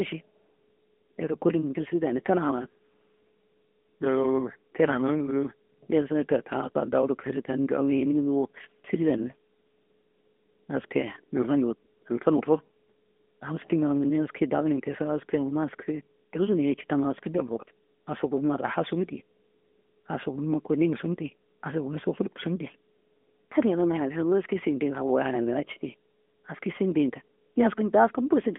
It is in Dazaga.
ši deri kolum ŋoo sîri danni te na tan dagu ru kisir teniŋi gii aũ edinŋoo sîri danni askii-a nizam nizam wûru aski ŋa ogoni aski dagir nigisoo aski huma aski aski daa bur aski guri raha sun dîi. Aski guri kôoli nima sun dîi aski guri sîri hun dîi ere ginna amma gura aski sindigaa gura harayindinna cikii aski sîri dîi aski bur sîri